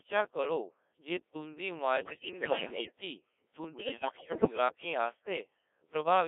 चर्चा करो जे तुंʼदी मार्केटिंग रणनीति तुंʼदे लक्षत गाह्‌‌कें आस्तै प्रभावी